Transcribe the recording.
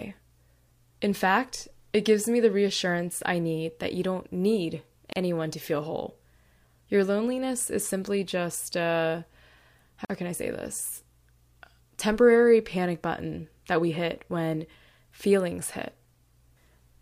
In fact, it gives me the reassurance I need that you don't need anyone to feel whole. Your loneliness is simply just, uh, how can I say this? Temporary panic button that we hit when feelings hit.